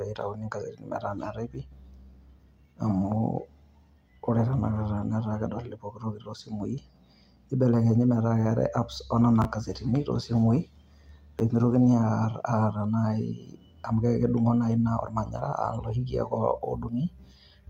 pee eitayuni nkasetini metaa meetai pii, amu ore tenakata netaa kedoli poki toki too simui. Nibelekenyi metaa keetae app oo nena nkasetini too simui. Pee mitokini aata naaji, amu kedung`oo naaji ina olmanyara aa loshi kiek oodung`i